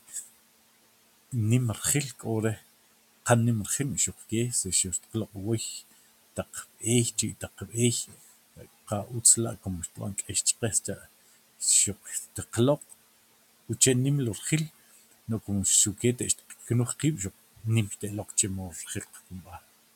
nim rjil k'ore qa nim rjil nu'j xuq kee si tiq loq'qwooy taq b'eey chi'taq b'eey, qautz la'kum xtb'an k'eex chqe, sicha' xuq tiq loq'uche nim lo rjil, no'j kum xuq kee taq xtiq knuuj qiib' nim xteloq chemo rjil qkumb'aal.